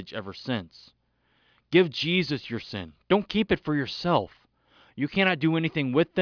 ever since. Give Jesus your sin. Don't keep it for yourself. You cannot do anything with